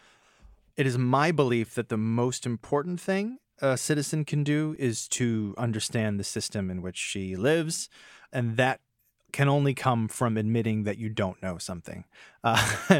It is my belief that the most important thing a citizen can do is to understand the system in which she lives, and that can only come from admitting that you don't know something. Uh,